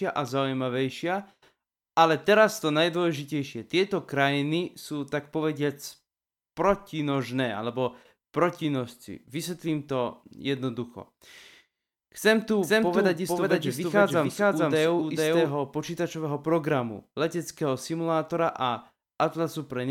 a zaujímavejšia, ale teraz to najdôležitejšie. Tieto krajiny sú tak povediac protinožné alebo protinožci. Vysvetlím to jednoducho. Chcem tu povedať istú vec, že vychádzam z údajov istého počítačového programu, leteckého simulátora a atlasu pre